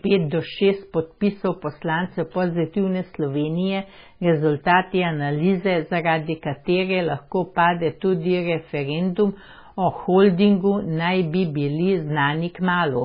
pet do šest podpisov poslancev Pozitivne Slovenije, rezultati analize, zaradi katere lahko pade tudi referendum o holdingu, naj bi bili znani kmalu.